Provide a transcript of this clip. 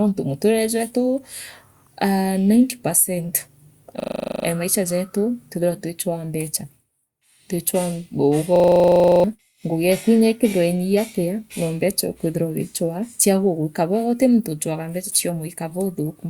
nontu muturire jwethi aa nainte percent ee maicha jeetu twithaira twichwa mbecha twichaa uu ngugi eku inyeekethirwa inyii atia noo mbecha ukwithirwa ugichwaa chia gugwika bwega utu muntu uchwaage mbecha chia kumwika buuthuku